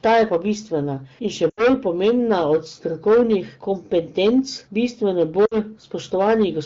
Ta je pa bistvena in še bolj pomembna od strokovnih kompetenc, bistveno bolj, spoštovani